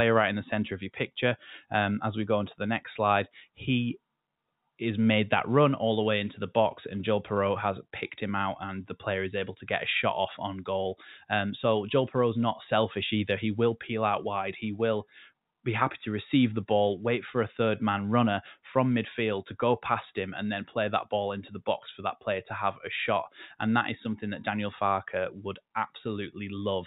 player right in the centre of your picture. Um, as we go on to the next slide, he is made that run all the way into the box, and Joel Piroe has picked him out, and the player is able to get a shot off on goal. Um, so Joel Piroe's not selfish either. He will peel out wide. He will be happy to receive the ball, wait for a third man runner from midfield to go past him, and then play that ball into the box for that player to have a shot. And that is something that Daniel Farke would absolutely love